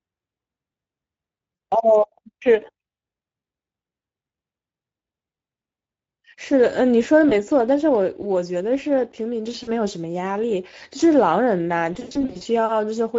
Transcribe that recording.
哦，是是的，嗯，你说的没错，但是我我觉得是平民就是没有什么压力，就是狼人呐、就是你需要就是会